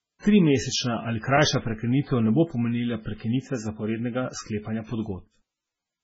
Trimesečna ali krajša prekinitev ne bo pomenila prekinitve zaporednega sklepanja pogodb.